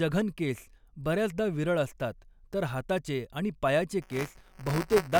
जघन केस बर्याचदा विरळ असतात, तर हाताचे आणि पायाचे केस बहुतेकदा